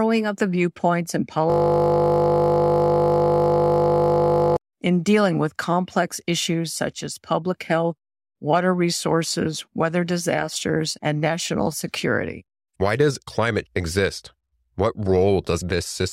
of the viewpoints and policy in dealing with complex issues such as public health, water resources, weather disasters, and national security. Why does climate exist? What role does this system